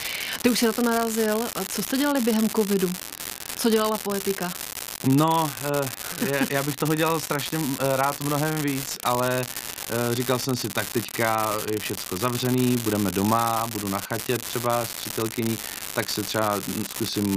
Ty už se na to narazil. A co jste dělali během covidu? Co dělala poetika? No, eh, já bych toho dělal strašně eh, rád mnohem víc, ale eh, říkal jsem si, tak teďka je všecko zavřený, budeme doma, budu na chatě třeba s přítelkyní, tak se třeba zkusím